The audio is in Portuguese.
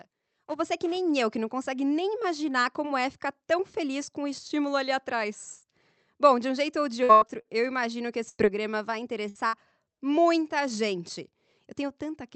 Ou você é que nem eu, que não consegue nem imaginar como é ficar tão feliz com o estímulo ali atrás? Bom, de um jeito ou de outro, eu imagino que esse programa vai interessar muita gente. Eu tenho tanta